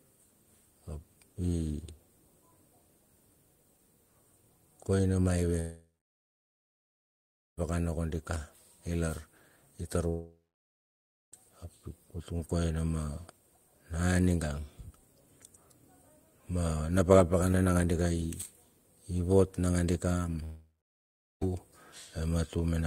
ap i koina maive pakapakana kodi ka ilar itar Vatrung koina ma a ninga mana pakapakana ivot nagandika ematu mena